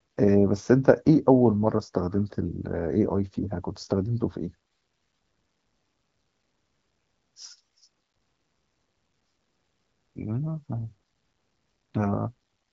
آه، بس انت ايه اول مرة استخدمت ال AI فيها كنت استخدمته في ايه؟ اه